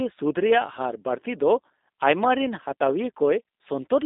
ᱥᱩᱫᱷ ᱨᱮᱭᱟᱜ ᱦᱟᱨ ᱵᱟᱹᱲᱛᱤ ᱫᱚ ᱟᱭᱢᱟ ᱨᱤᱱ ᱦᱟᱛᱟᱣᱤᱭᱟᱹ ᱠᱚᱭ ᱥᱚᱱᱛᱚᱨ